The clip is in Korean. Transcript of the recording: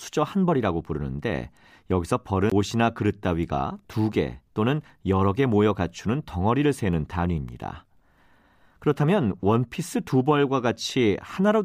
수저 한 벌이라고 부르는데 여기서 벌은 옷이나 그릇 따위가 두 개 또는 여러 개 모여 갖추는 덩어리를 세는 단위입니다. 그렇다면 원피스 두 벌과 같이 하나로